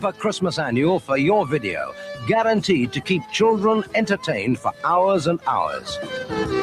Christmas Annual for your video, guaranteed to keep children entertained for hours and hours.